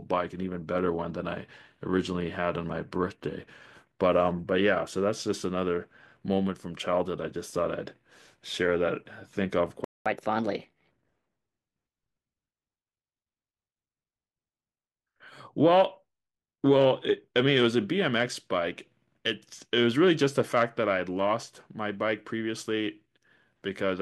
bike, an even better one than I originally had on my birthday. But um, but yeah, so that's just another moment from childhood. I just thought I'd share that I think of quite fondly. Well, well, it, I mean, it was a BMX bike. It's it was really just the fact that I had lost my bike previously because